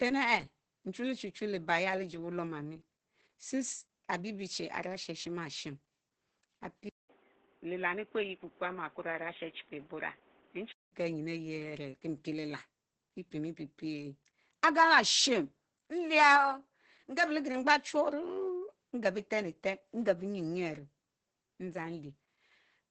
nten ehh nehule chuchuchu lebal ya legie wuluomami, Since abibie chi Arashi Ashima-Shim apieh liham li kueyi kuku kue amakuorr Aráshi achebura, nchikikel nyin ayie áre mpielelam, Epimipiye Agalashnn nliahoo ngebólé lEgiringbang tehurr ngeb Eten eten ngeb lenyanye row; ndzang